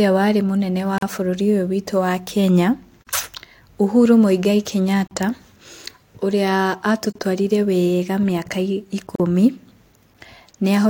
warĩ mũnene wa bũrũri ũyũ witũ wa Kenya, Uhuru Mũigai Kenyatta. Ũrĩa atũtwarire weega mĩaka ikũmi,